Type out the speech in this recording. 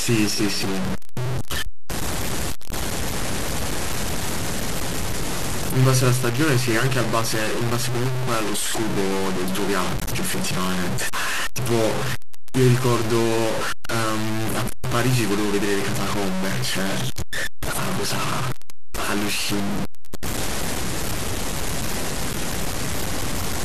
Sì, sì, sì. In base alla stagione, sì, anche al base, in base comunque allo scopo del tuo viaggio, effettivamente. Tipo, io ricordo ehm, a Parigi volevo vedere le catacombe, cioè, una cosa allucinante.